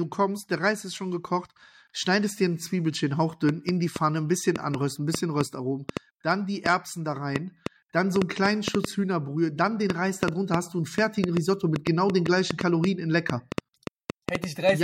du kommst, der Reis ist schon gekocht, schneidest dir ein Zwiebelchen hauchdünn in die Pfanne, ein bisschen anrösten, ein bisschen Röstaromen, dann die Erbsen da rein, dann so einen kleinen Schutz Hühnerbrühe, dann den Reis darunter, hast du einen fertigen Risotto mit genau den gleichen Kalorien in lecker. Hätte ich 30,